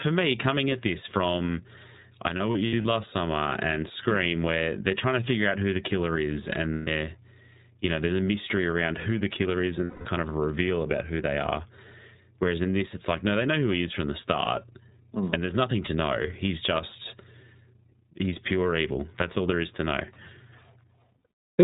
for me, coming at this from I Know What You Did Last Summer and Scream, where they're trying to figure out who the killer is and they're, you know, there's a mystery around who the killer is and kind of a reveal about who they are. Whereas in this, it's like, no, they know who he is from the start mm. and there's nothing to know. He's just, he's pure evil. That's all there is to know. So